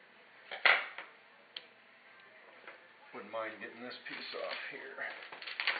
Wouldn't mind getting this piece off here.